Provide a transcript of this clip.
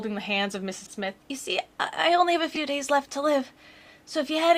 holding the hands of Mrs. Smith, you see, I, I only have a few days left to live. So if you hadn't